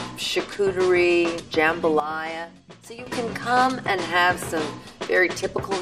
Charcuterie, jambalaya, so you can come and have some very typical